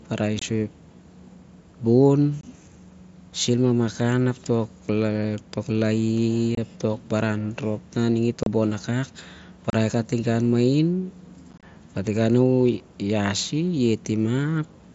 parai tok laihi ap ol nangnang i sur el mener ol iasi ap leti ap